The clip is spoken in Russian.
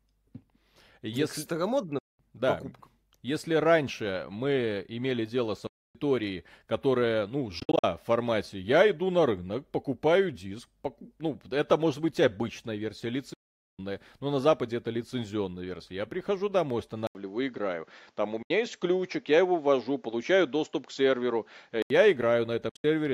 Если... К старомодным да. покупкам. Если раньше мы имели дело с аудиторией, которая, ну, жила в формате «я иду на рынок, покупаю диск, ну, это может быть обычная версия, лицензионная, но на Западе это лицензионная версия. Я прихожу домой, устанавливаю, играю. Там у меня есть ключик, я его ввожу, получаю доступ к серверу, э, я играю на этом сервере